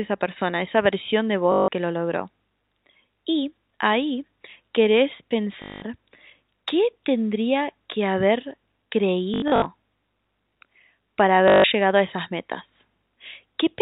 esa persona, esa versión de vos que lo logró? Y ahí querés pensar qué tendría que haber creído para haber llegado a esas metas? ¿Qué